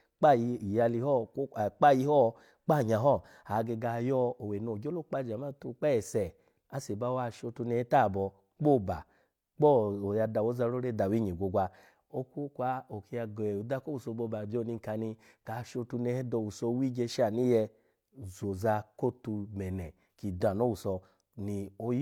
Kpa ayi, iyali ho kwokwa kpa ayi ho kpa anya ho, agege ayo owe no gyolo kpa ajama tukpa ese, ase bawa shotune he tabo kpo oba kpo oya dawo oza rore kpi inyi gwogwa, okwokwa okiya go oda ko owusa boba byoni nkani ga shotunehe do owuso wigye shanu iye zoza kotu mene ki dano owuso ni oyo